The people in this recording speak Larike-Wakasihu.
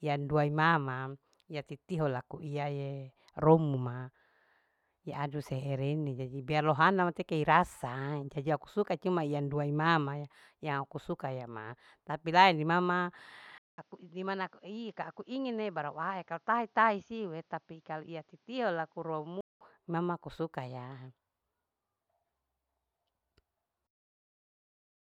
iyan dua imama iya titiho laku iyae romoma liadu serene jadi biar lohana mateke rasae jadi aku suka cuma iyan dua imama ya aku suka ya ma tapi lain di mama aku ige manaku ika ku ingine baru uahe kalu ku tahe. tahe siuee tapi kalu iya titiho laku roumu mama ku suka ya.